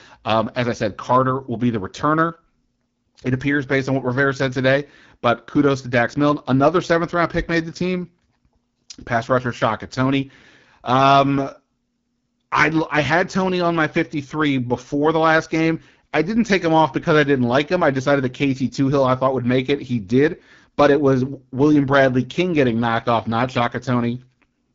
Um, as I said, Carter will be the returner. It appears based on what Rivera said today, but kudos to Dax Milne. Another seventh round pick made the team. Pass rusher Shaka Toney. Um, I, I had Toney on my 53 before the last game. I didn't take him off because I didn't like him. I decided that Casey Toohill I thought would make it. He did, but it was William Bradley King getting knocked off, not Shaka Toney.